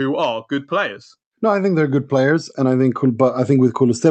who are good players. No, I think they're good players, and I think, but I think with Kulusevski,